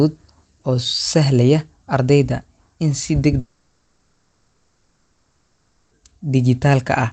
oo sahlaya ardayda in ay si degdeg dijitaalka ah,